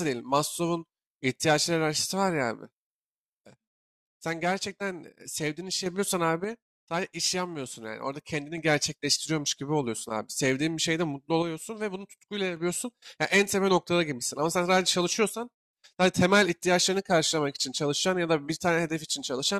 diyelim Maslow'un ihtiyaçlar hiyerarşisi var ya abi. Sen gerçekten sevdiğin işi yapıyorsan abi sadece iş yanmıyorsun yani. Orada kendini gerçekleştiriyormuş gibi oluyorsun abi. Sevdiğin bir şeyde mutlu oluyorsun ve bunu tutkuyla yapıyorsun. Yani en temel noktada gibisin. Ama sen sadece çalışıyorsan sadece temel ihtiyaçlarını karşılamak için çalışan ya da bir tane hedef için çalışan